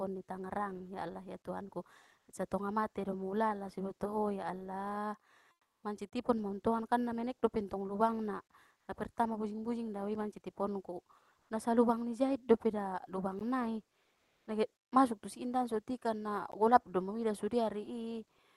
i tangerang ya allah ya tuhanku satonga mate doma ulala so iboto ho ya allah mancit ipon ma au ntongan kan na manek dope ntong lubangna na pertama bujing-bujing dau i na mancit iponku na salubang ni jait dope da lubang nai na get masuk tu si indahan sotikan na golap doma uida ari i